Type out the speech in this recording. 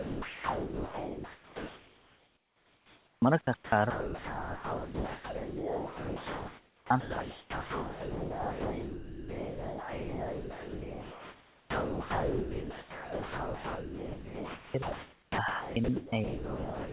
bulshadu uga faa’iidaysato. Mararka qaar, markaan arko dhir si dabiici ah u koraaysa, waxaan xasuustaa quruxda dabeecadda iyo muhiimadda ay leedahay ilaalinta deegaanka. Waa muuqaal dejiya maskaxda, isla markaana dhiirrigeliya fikir ah in aynu ilaalinno